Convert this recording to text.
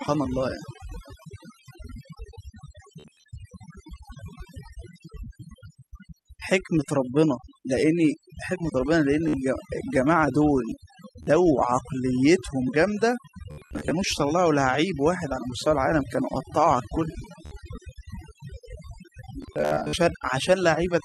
سبحان الله يعني حكمة ربنا لأني حكمة ربنا لأن الج- الجماعة دول لو عقليتهم جامدة ما كانوش طلعوا لعيب واحد على مستوى العالم كانوا قطعوا على الكل آه، عشان عشان لعيبة